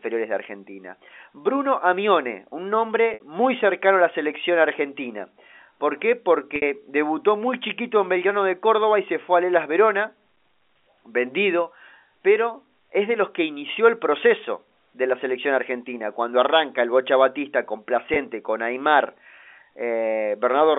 inferiores de Argentina. Bruno Amione, un nombre muy cercano a la selección argentina. ¿Por qué? Porque debutó muy chiquito en Belgrano de Córdoba y se fue a Lelas Verona, vendido, pero es de los que inició el proceso de la selección argentina, cuando arranca el Bocha Batista con Placente, con Aymar, eh, Bernardo